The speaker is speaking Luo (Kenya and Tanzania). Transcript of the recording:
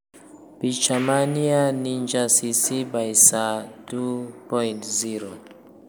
Picha: MĂdia Ninja CC BY-SA 2.0